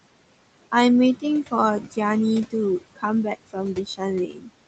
I am waiting for a Gianni to come back from Bishan Lane